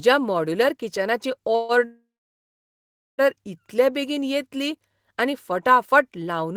म्हज्या मॉड्यूलर किचनाची ऑर्डर इतले बेगीन येतली आनी फटाफट लावनूय